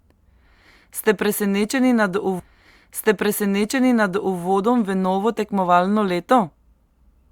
Ste presenečeni nad uvodom v novo tekmovalno leto?